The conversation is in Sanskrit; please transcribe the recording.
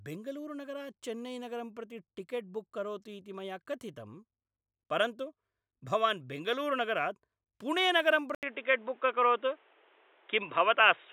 बेङ्गलूरुनगरात् चेन्नैनगरं प्रति टिकेट् बुक् करोतु इति मया कथितम्, परन्तु भवान् बेङ्गलूरुनगरात् पुणेनगरं प्रति टिकेट् बुक् अकरोत्। किं भवता